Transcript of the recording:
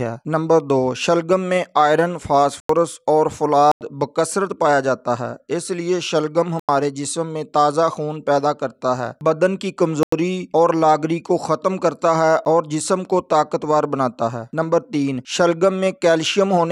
है नंबर दो शलगम में आयरन फास्फोरस और फुलाद बकसरत पाया जाता है इसलिए शलगम हमारे जिसम में ताज़ा खून पैदा करता है बदन की कमजोरी और लागरी को ख़त्म करता है और जिसम को ताकतवर बनाता है नंबर तीन शलगम में कैल्शियम होने